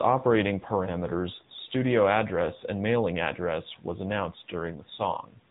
operating parameters, studio address and mailing address was announced during the song.